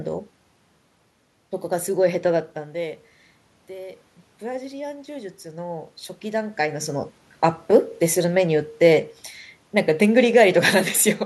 動とかがすごい下手だったんで、で、ブラジリアン柔術の初期段階のそのアップでするメニューって、なんかでんぐり返りとかなんですよ。